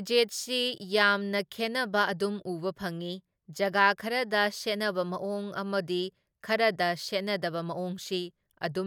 ꯐꯤꯖꯦꯠꯁꯤ ꯌꯥꯝꯅ ꯈꯦꯟꯅꯕ ꯑꯗꯨꯝ ꯎꯕ ꯐꯪꯢ, ꯖꯒꯥ ꯈꯔꯗ ꯁꯦꯠꯅꯕ ꯃꯑꯣꯡ ꯑꯃꯗꯤ ꯈꯔꯗ ꯁꯦꯠꯅꯗꯕ ꯃꯑꯣꯡꯁꯤ ꯑꯗꯨꯝ